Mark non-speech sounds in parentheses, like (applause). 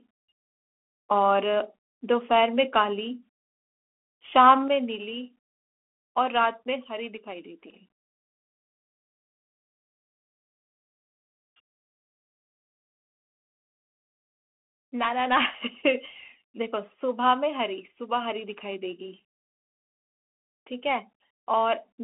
और दोपहर में काली शाम में नीली और रात में हरी दिखाई देती है ना ना ना (laughs) देखो सुबह में हरी सुबह हरी दिखाई देगी ठीक है और